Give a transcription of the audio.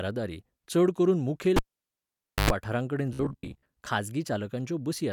येरादारी, चड करून मुखेल वाठारांकडेन जोडपी, खाजगी चालकांच्यो बसी